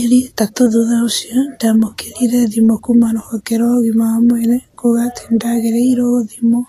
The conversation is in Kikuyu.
Mieri ĩtatũthutha ũcio nĩ ndamũkĩrire thĩmũkuuma ruhonge rwa ũgima wa mwĩrĩ kuuga ati nĩndagĩrĩirwo gũthimwo